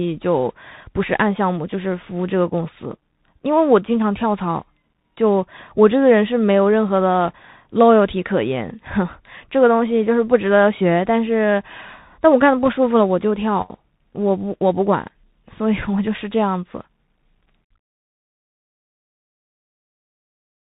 以就不是按项目，就是服务这个公司。因为我经常跳槽，就我这个人是没有任何的 loyalty 可言，这个东西就是不值得学。但是，但我干的不舒服了，我就跳，我不我不管，所以 我就是这样子。